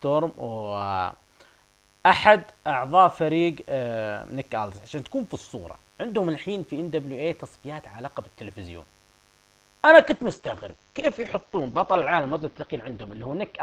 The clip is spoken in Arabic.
ستورم و احد اعضاء فريق آه، نيك الز عشان تكون في الصورة عندهم الحين في ان دبليو اي تصفيات علاقة بالتلفزيون انا كنت مستغرب كيف يحطون بطل العالم وزن ثقيل عندهم اللي هو نيك